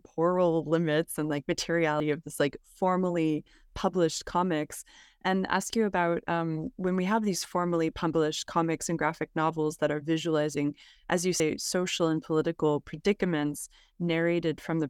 temporal limits and like materiality of this like formally published comics and ask you about um, when we have these formally published comics and graphic novels that are visualizing, as you say, social and political predicaments narrated from the